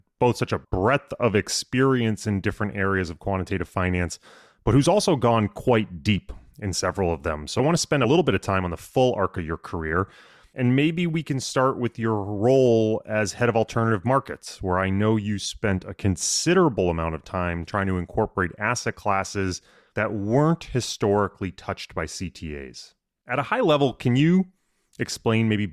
both such a breadth of experience in different areas of quantitative finance, but who's also gone quite deep in several of them. So I want to spend a little bit of time on the full arc of your career. And maybe we can start with your role as head of alternative markets, where I know you spent a considerable amount of time trying to incorporate asset classes that weren't historically touched by CTAs. At a high level, can you explain maybe